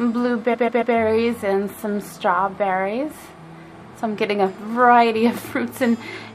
blueberries and some strawberries. So I'm getting a variety of fruits in,